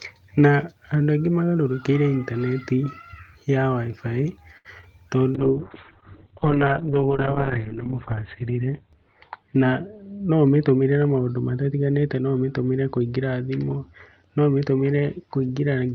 Na andũ aingĩ magarũrũkĩire intaneti ya WIFI tondũ ona thogora wayo nĩ mũbacĩrĩre na no ũmĩtumĩre na maũndũ matiganĩte, no ũmĩtũmĩre kũingĩra thimũ, no ũmĩtũmĩre kũingĩra